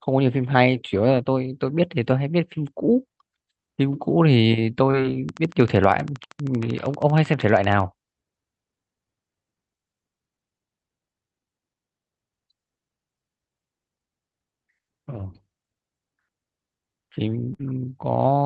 không có nhiều phim hay chủ yếu là tôi tôi biết thì tôi hay biết phim cũ phim cũ thì tôi biết nhiều thể loại thì ông ông hay xem thể loại nào Ờ, phim có